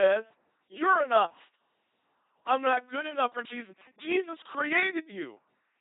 says, You're enough. I'm not good enough for Jesus. Jesus created you,